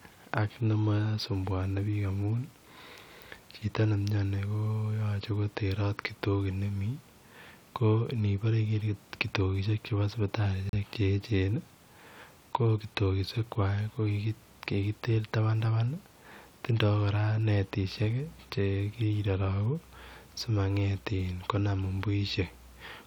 ak nemosumpuoni biik amun chito nemioni koyoche koterot kitokit nemi konipore iker kitokishechu bo sipitalechu eechen kokitokishekwak kokiter taban tabani tindo kora netisheki chekiroroku simanget in komanam mbuishekkopo